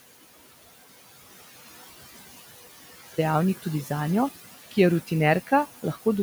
z udejstvovanjem na družbenih omrežjih, ki so moteč dejavnik tudi zanjo, ki je rutinerka, lahko